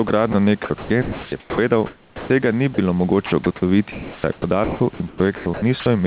gradnjo nekaj urgenc, je povedal, da tega ni bilo mogoče ugotoviti, saj podatkov in projektov niso